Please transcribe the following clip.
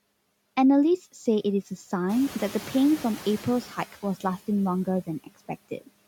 analysts say it is a sign that the pain from April's hike was lasting longer than expected